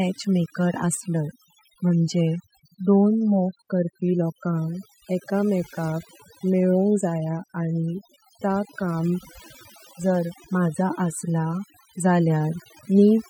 match maker असलाय म्हणजे दोन मोग करण्यार लोकांक एक मेकाक मेलवंग जाय आनि ता काम जर तर मजा असला जाल्यार मि